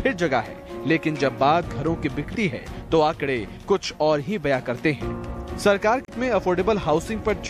फिर जगा है लेकिन जब बात घरों की बिक्री आती है तो आंकड़े कुछ और ही बया करते हैं सरकार बजट में अफोर्डेबल हाउसिंग पर